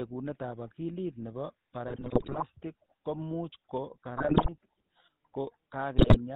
bekunetab akilit nebo paraneoplastic ko much ko karanit ko kakenya